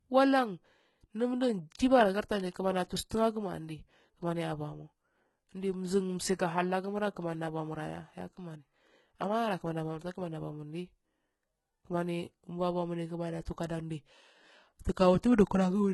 awwalon nunungibalngirdi kimani atustu agumo'andi kimani aban ndimzun mikahdagun'a kimaniya abamo raya yakimani amanaro kimani amanogi yakimani amamondi kimani amamondi kimani'andi wuta kuwandi